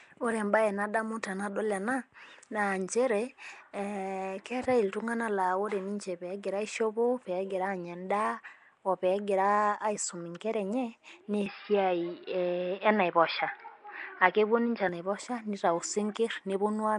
Ore ebae nadamu tenadol enaa naa nchere keetae iltung'ana naa ore ninche pegira aishopo pegira Anya edaa oo pegira aisum inkera enye naa esia enaiposha. Aa kepuo ninche enaiposha, nitayu isinkir nepuonu